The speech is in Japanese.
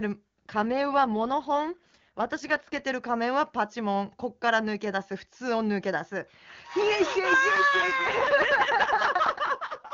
る仮面はモノホン私がつけてる仮面はパチモンこっから抜け出す普通を抜け出す